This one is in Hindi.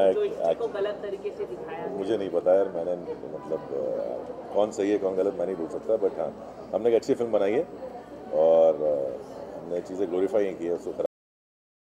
जो को गलत तरीके से दिखाया मुझे नहीं पता यार मैंने मतलब कौन सही है कौन गलत मैं नहीं बोल सकता बट हाँ हमने एक अच्छी फिल्म बनाई है और हमने चीज़ें ग्लोरीफाई की है उसको